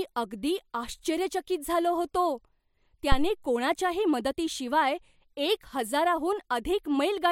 अगदी आश्चर्यचकित झालो होतो! त्याने कोणाच्याही मदतीशिवाय एक हजाराहून अधिक मैल